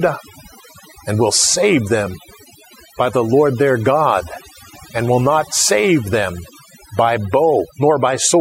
Judah, and will save them by the Lord their God, and will not save them by bow, nor by sword,